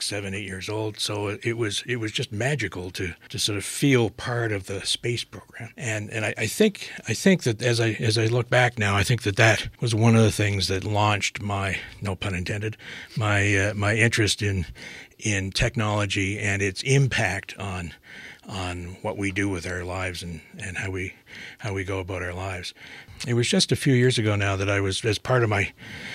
seven, eight years old, so it was it was just magical to to sort of feel part of the space program. And and I, I think I think that as I as I look back now, I think that that was was one of the things that launched my no pun intended my uh, my interest in in technology and its impact on on what we do with our lives and, and how we how we go about our lives. It was just a few years ago now that I was as part of my